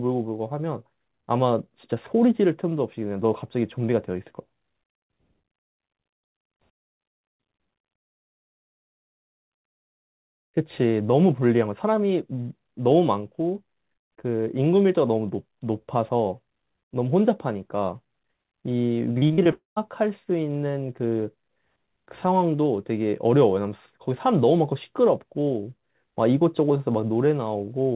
물고 물고 하면 아마 진짜 소리 지를 틈도 없이 그냥 너 갑자기 좀비가 되어 있을 거야. 그치 너무 불리한 거 사람이 음, 너무 많고 그 인구 밀도가 너무 높, 높아서 너무 혼잡하니까 이 위기를 파악할 수 있는 그 그 상황도 되게 어려워요. 왜냐면 스- 거기 사람 너무 많고 시끄럽고 막 이곳저곳에서 막 노래 나오고